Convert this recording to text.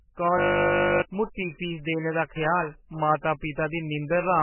college मुट्टी fees देने दा ख्याल माता-पिता दी नींदर